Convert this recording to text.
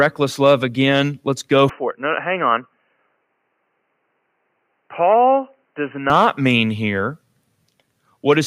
reckless love again. Let's go for it. No, hang on. Paul does not mean here what is